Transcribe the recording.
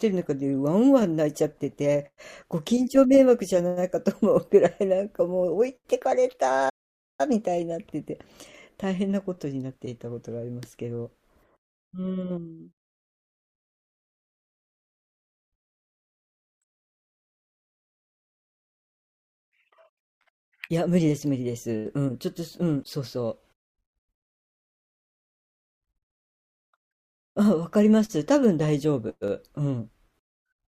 テルの中でワンワン泣いちゃってて、ご近所迷惑じゃないかと思うくらいなんかもう置いてかれたみたいになってて、大変なことになっていたことがありますけど。うん。いや、無理です、無理です。うん、ちょっとうん、そうそう。あ、わかります。多分大丈夫。うん。